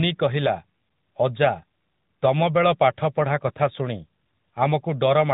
କହିଲା, ଅଜା, ତମବେଳ ପାଠପଢା କଥା ଶୁଣି, ଆମକୁ ଡର